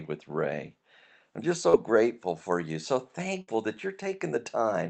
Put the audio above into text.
with Ray. I'm just so grateful for you, so thankful that you're taking the time